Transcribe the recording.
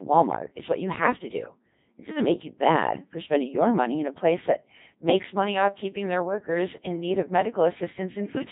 Walmart is what you have to do. It doesn't make you bad for spending your money in a place that makes money off keeping their workers in need of medical assistance and food